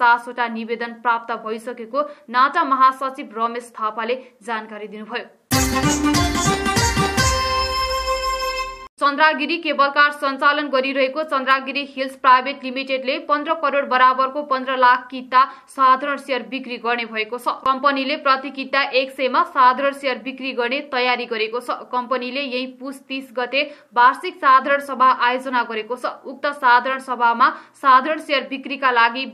पचासवटा निवेदन प्राप्त भइसकेको नाटा महासचिव रमेश थापाले जानकारी दिनुभयो चन्द्रागिरी केबलकार सञ्चालन गरिरहेको चन्द्रागिरी हिल्स प्राइभेट लिमिटेडले पन्ध्र करोड बराबरको पन्ध्र लाख किता साधारण सेयर बिक्री गर्ने भएको छ कम्पनीले प्रति किता एक सयमा साधारण सेयर बिक्री गर्ने तयारी गरेको छ कम्पनीले यही पुस तिस गते वार्षिक साधारण सभा आयोजना गरेको छ उक्त साधारण सभामा साधारण सेयर बिक्रीका लागि